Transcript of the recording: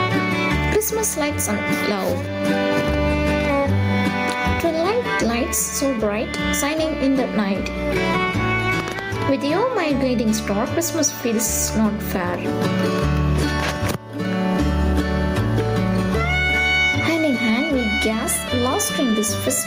Christmas lights and love. Twilight lights so bright, shining in the night. With you, my guiding star, Christmas feels not fair. hand we gasp lost in this festive